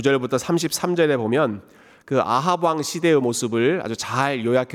예, 33절에 보면 그 아합 왕 시대의 모습을 아주 잘 요약해